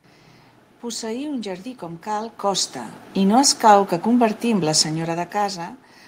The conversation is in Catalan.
Posseir un jardí com cal costa, i no escau que convertim la senyora de casa